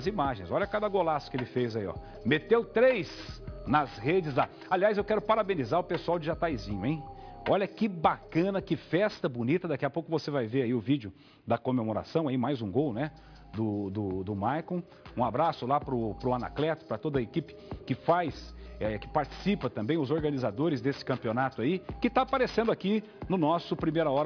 imagens. Olha cada golaço que ele fez aí, ó. Meteu três nas redes lá. Aliás, eu quero parabenizar o pessoal de Jataizinho, hein? Olha que bacana, que festa bonita. Daqui a pouco você vai ver aí o vídeo da comemoração, aí mais um gol, né? Do, do, do Maicon. Um abraço lá pro, pro Anacleto, para toda a equipe que faz é, que participa também, os organizadores desse campeonato aí, que está aparecendo aqui no nosso Primeira Hora